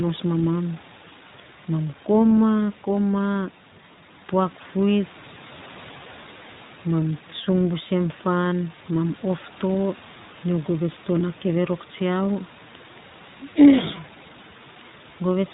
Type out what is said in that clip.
mamam mam koma. koma, puak fuit mam, sung bus fan, mam of to. Nyo govets to na keverok tsiau, govets